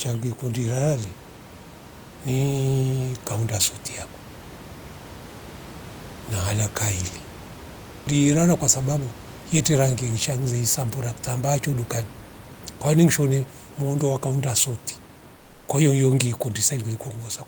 ndwi kundi darare nii kaunda suti yakwa naala kaili. Kundi irara kwasababu yete rangi inshangile isambura kitaambacho dukai kwaili mshone muundo wa kaunda suti kwa iyoiyo ngikundi saime koongoza